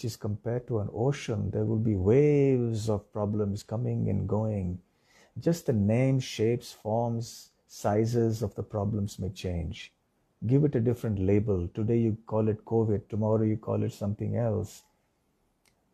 is compared to an ocean, there will be waves of problems coming and going. Just the names, shapes, forms, sizes of the problems may change give it a different label. Today you call it COVID, tomorrow you call it something else.